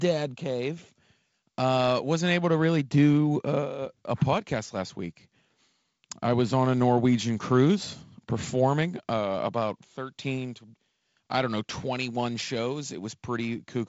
dad cave. Uh, wasn't able to really do uh, a podcast last week. I was on a Norwegian cruise performing uh, about 13 to, I don't know, 21 shows. It was pretty cuckoo